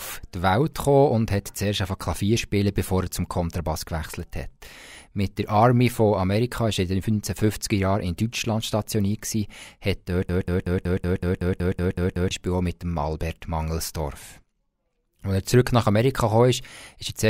auf die Welt gekommen und hat zuerst einfach Klavier spielen, bevor er zum Kontrabass gewechselt hat. Mit der Army von Amerika war er in den 1950er Jahren in Deutschland stationiert, gewesen, hat dort Beispiel auch mit dem Albert Mangelsdorf. Als er zurück nach Amerika kam, ist, ist er zuerst